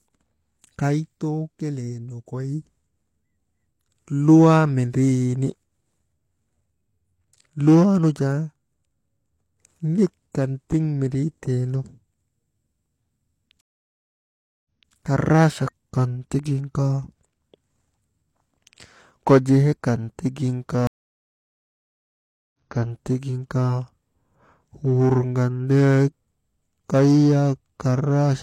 Kay too kelee nokoy luwaa mindriini, luwaa nu jaa n̰ek kan tiŋ mindriitee nu, karraachak kan tigin kaa, kojee kan tigin kaa, kan tigin kaa wurŋan ndeek kay yak karaachak